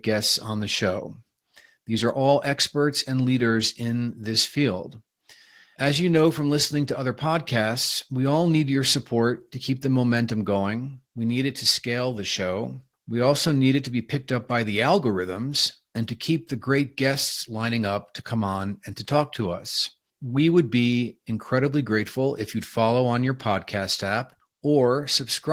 guests on the show. These are all experts and leaders in this field. As you know from listening to other podcasts, we all need your support to keep the momentum going. We need it to scale the show. We also need it to be picked up by the algorithms and to keep the great guests lining up to come on and to talk to us. We would be incredibly grateful if you'd follow on your podcast app or subscribe